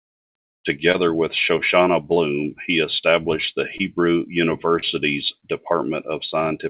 Together with Shoshana Bloom, he established the Hebrew University's Department of Scientific